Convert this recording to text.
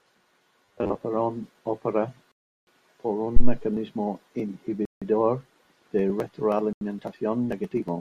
El operón opera por un mecanismo inhibidor de retroalimentación negativo.